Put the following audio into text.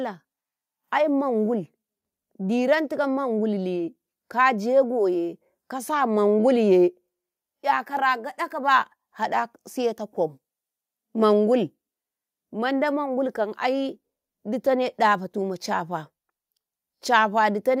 ai mangul dirantik mangulle ka jegoye kasa mangul 'yakara gaɗaka ba haɗa siyeta ƙwam, mangul, mandan mangul kan ai ditane dafatu macafa cafa ditane